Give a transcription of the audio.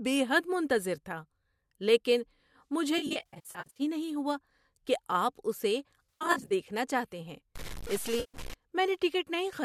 بے حد منتظر تھا، لیکن مجھے یہ احساس ہی نہیں ہوا کہ آپ اسے آج دیکھنا چاہتے ہیں، اس لیے میں نے ٹکٹ نہیں